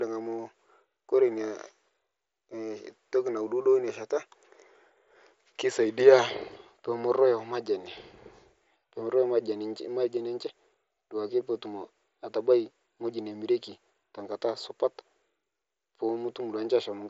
oleng' amu kore inia e toki nauduudo onia sheta keisaiadia pemeroyo majani pemeroyo majani ech majani enche duake peetum atabai ng'oji nemireki tekata supat, pootum duake ninche ashom